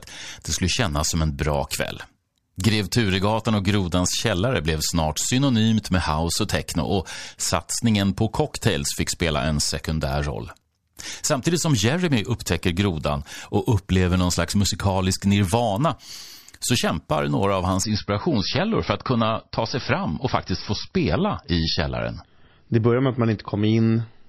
att det skulle kännas som en bra kväll. Grev Turegatan och Grodans källare blev snart synonymt med house och techno och satsningen på cocktails fick spela en sekundär roll. Samtidigt som Jeremy upptäcker grodan och upplever någon slags musikalisk nirvana så kämpar några av hans inspirationskällor för att kunna ta sig fram och faktiskt få spela i källaren. Det börjar med att man inte kom in,